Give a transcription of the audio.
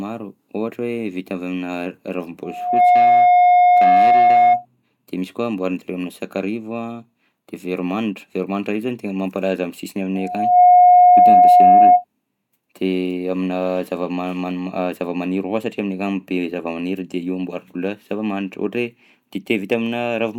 maro, ohatra hoe vita aminà r- ravimboafotsy, cannelle a, de misy koa amboaran-jareo aminà sakarivo a, de veromanitra, veromanitra reny zany tegna ny mampalaza am'sisiny aminay akagny, io tegna ampiasain'olona. De aminà zava-mamanim- zava-maniry io satria aminay akagny be zava-maniry de io amboarin'olona zava-manitra ohatra hoe dite vita aminà